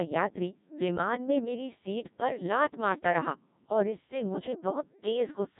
यात्री विमान में मेरी सीट पर लात मारता रहा और इससे मुझे बहुत तेज गुस्सा